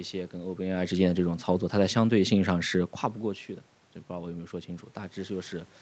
些跟 OpenAI 之间的这种操作，它在相对性上是跨不过去的。就不知道我有没有说清楚，大致就是，